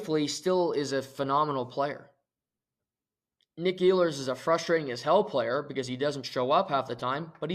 still is a phenomenal player. Nick Ehlers is a frustrating as hell player because he doesn't show up half the time, but he's